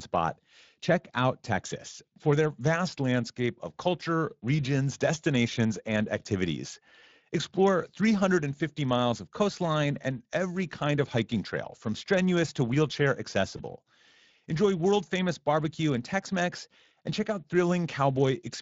spot, check out Texas for their vast landscape of culture, regions, destinations, and activities. Explore 350 miles of coastline and every kind of hiking trail, from strenuous to wheelchair accessible. Enjoy world famous barbecue and Tex Mex, and check out thrilling cowboy